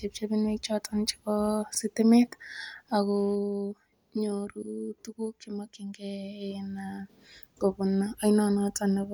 chepchepnwoik choton chepo sitimet akonyoru tugun chemakchin gei kopun oinon notok nepo